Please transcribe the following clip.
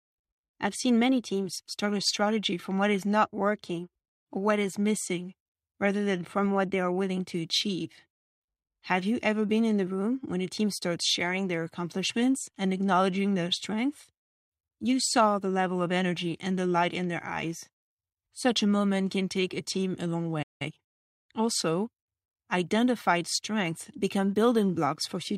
I've seen many teams start a strategy from what is not working or what is missing rather than from what they are willing to achieve. Have you ever been in the room when a team starts sharing their accomplishments and acknowledging their strength? You saw the level of energy and the light in their eyes. Such a moment can take a team a long way. Also, identified strengths become building blocks for future